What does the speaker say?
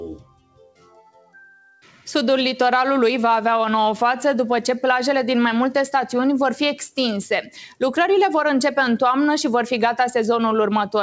Sudul litoralului va avea o nouă față după ce plajele din mai multe stațiuni vor fi extinse. Lucrările vor începe în toamnă și vor fi gata sezonul următor.